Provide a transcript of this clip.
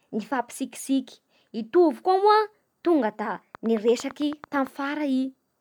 nifampitsikitsiky. I Tovo koa moa tonga de niresaky tamin'i Fara i.